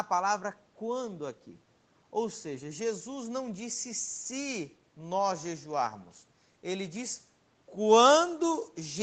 palavra quando aqui. Ou seja, Jesus não disse se nós jejuarmos. Ele diz quando